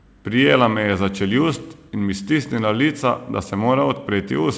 Prijela me je za čeljust in mi stisnila lica, da sem moral odpreti